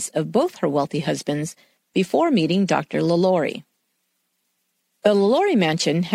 of both her wealthy husbands before meeting Dr. LaLaurie. The LaLaurie mansion had